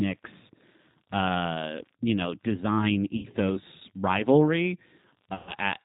Enix, uh, you know, design ethos rivalry at